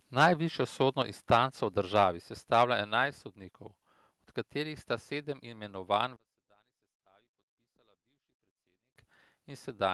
Najvišjo sodno instanco v državi sestavlja enajst sodnikov, od katerih sta sedem imenovanj v sedanji sestavi podpisala bivši predsednik in sedanja